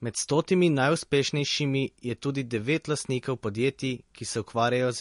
Med stotimi najuspešnejšimi je tudi devet lastnikov podjetij, ki se ukvarjajo